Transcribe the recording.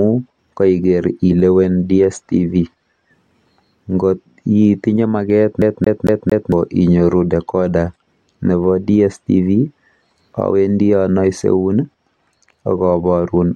kaiker ilewen dstv . Ngot itinye maket inyoru decorder nepo dstv awendi anaiseun i ak aparun